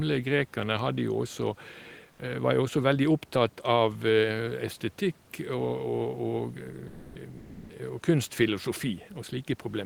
grekerne hadde jo også var jo også veldig opptatt av estetikk og og og og kunstfilosofi og slike